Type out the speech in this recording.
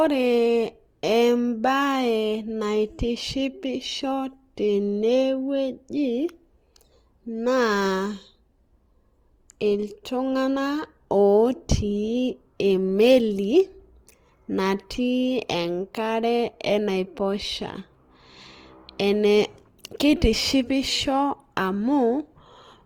Ore embae naitishipisho tenewueji ma iltunganak otii emeli natii enkarae enaiposho kitishipisho amu